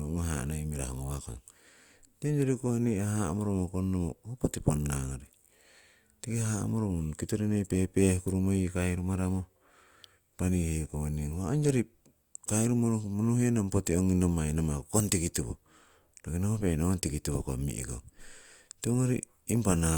nong haha' noi mirahu ngawakong, onyori ronokoh noi haha' moromo konnomo oh poti ponnangori, tiki haha' moromo ong kitori noi pehpehkuruno yii kairumaramo. Impah nii hekowoning oh onjori kairumoromo nuhenon poti manni namaku kong tikitowo manni nokopenon oh kong tikitowoh kom mihkon, tiwogori impah